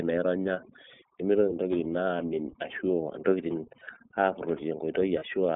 aironya nimitoki intokitin amin ashu ntokitin apurrori tenkoitoi ashua